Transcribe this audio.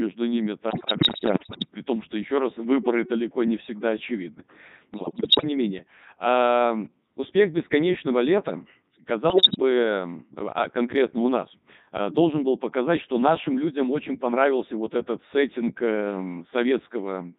между ними там объясняться, при том, что, еще раз, выборы далеко не всегда очевидны, вот, но тем не менее. А, успех бесконечного лета, казалось бы, а конкретно у нас, э, должен был показать, что нашим людям очень понравился вот этот сеттинг э, советского